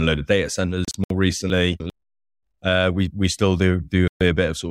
in a load of data centers more recently. Uh, we we still do do fair bit of sort